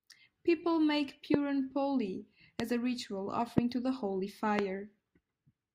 People make "puran poli" as a ritual offering to the holy fire.